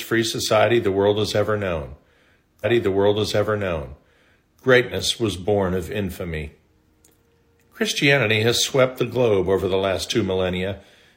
free society the world has ever known. Greatness was born of infamy. Christianity has swept the globe over the last two millennia,